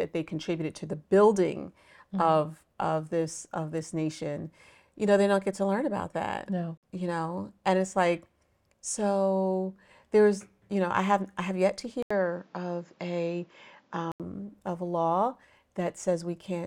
that they contributed to the building mm-hmm. of of this of this nation, you know, they don't get to learn about that. No. You know? And it's like, so there's you know, I have I have yet to hear of a um, of a law that says we can't